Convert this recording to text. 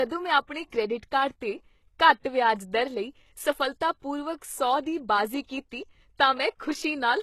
ਜਦੋਂ ਮੈਂ ਆਪਣੇ ਕ੍ਰੈਡਿਟ ਕਾਰਡ 'ਤੇ ਘੱਟ ਵਿਆਜ ਦਰ ਲਈ ਸਫ਼ਲਤਾਪੂਰਵਕ ਸੌ ਦੀ ਬਾਜ਼ੀ ਕੀਤੀ ਤਾਂ ਮੈਂ ਖ਼ੁਸ਼ੀ ਨਾਲ